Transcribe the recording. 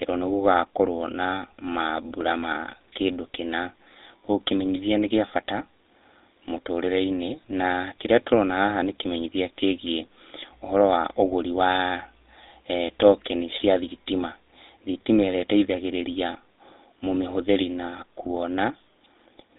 nĩgũgakorwo na mambũra ma kũndũ kĩna. Koguo kĩmenyithia nĩ kĩa bata mũtũrĩre-inĩ. Na kĩrĩa tũrona haha nĩ kĩmenyithia kĩgiĩ ũhoro wa ũgũri wa tokeni cia thitima. Thitima ĩrĩa ĩteithagĩrĩria mũmĩhũthĩri na kuona,